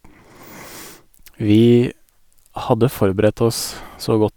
Vi hadde forberedt oss så godt